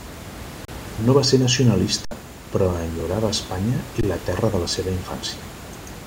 No va ser nacionalista, però enyorava Espanya i la terra de la seva infància.